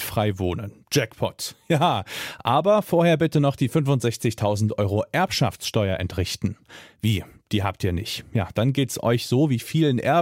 mietfrei wohnen. Jackpot. Ja, aber vorher bitte noch die 65.000 Euro Erbschaftssteuer entrichten. Wie? die habt ihr nicht. Ja, dann geht's euch so wie vielen Erben,